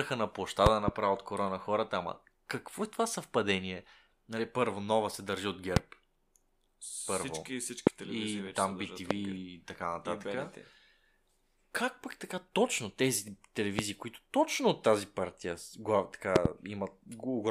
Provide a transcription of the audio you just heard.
на площада направо от корона хората. Ама какво е това съвпадение? Нали, първо, нова се държи от герб първо. Всички, всички телевизии и вече там BTV и така нататък. И как пък така точно тези телевизии, които точно от тази партия глав, така, имат огромна